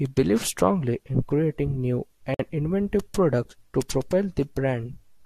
believed strongly in creating new and inventive products to propel the brand.